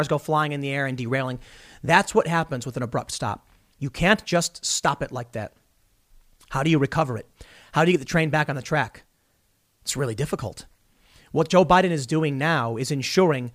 go flying in the air and derailing. That's what happens with an abrupt stop. You can't just stop it like that. How do you recover it? How do you get the train back on the track? It's really difficult. What Joe Biden is doing now is ensuring